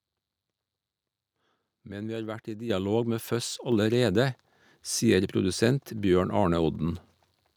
Men vi har vært i dialog med Fuzz allerede, sier produsent Bjørn Arne Odden.